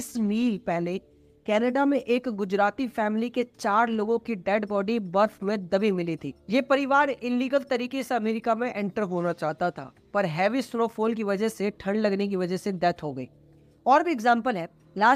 मील पहले कनाडा में एक गुजराती फैमिली के चार लोगों की डेड बॉडी बर्फ में दबी मिली थी ये परिवार इनलीगल तरीके से अमेरिका में एंटर होना चाहता था पर हैवी स्नोफॉल की वजह से ठंड लगने की वजह से डेथ हो गई और भी एग्जाम्पल है लास्ट ईयर